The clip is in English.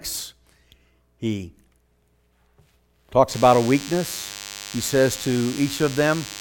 He talks about a weakness. He says to each of them,